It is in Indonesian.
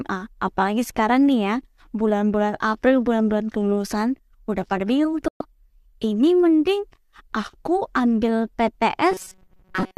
SMA. Apalagi sekarang nih ya, bulan-bulan April, bulan-bulan kelulusan, udah pada bingung tuh. Ini mending aku ambil PTS atau